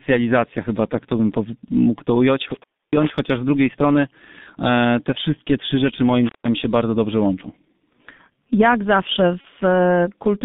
specjalizacja, chyba tak to bym mógł to ująć, chociaż z drugiej strony e, te wszystkie trzy rzeczy moim się bardzo dobrze łączą. Jak zawsze w e, kulturze